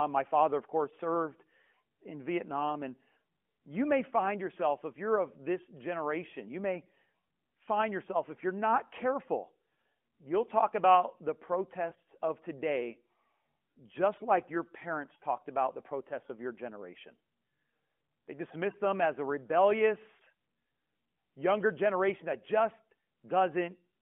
My father, of course, served in Vietnam. And you may find yourself, if you're of this generation, you may find yourself, if you're not careful, you'll talk about the protests of today just like your parents talked about the protests of your generation. They dismissed them as a rebellious, younger generation that just doesn't